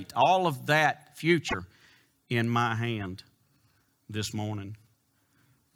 all of that future in my hand this morning.